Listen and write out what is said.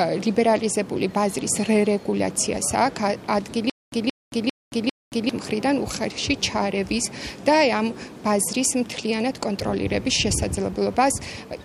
ლიბერალიზებული ბაზრის რეგულაციასა ადგილი მხრიდან უხერში ჩარევის და ამ ბაზრის მთლიანად კონტროლირების შესაძლებლობას